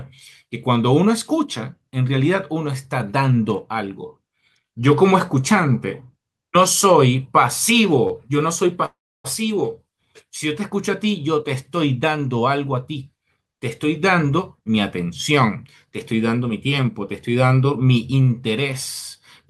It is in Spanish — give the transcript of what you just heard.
que cuando uno escucha, en realidad uno está dando algo. Yo como escuchante no soy pasivo, yo no soy pasivo. Si yo te escucho a ti, yo te estoy dando algo a ti. Te estoy dando mi atención, te estoy dando mi tiempo, te estoy dando mi interés.